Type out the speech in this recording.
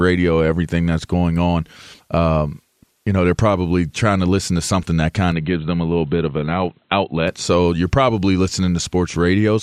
radio, everything that's going on, um, you know they're probably trying to listen to something that kind of gives them a little bit of an out, outlet so you're probably listening to sports radio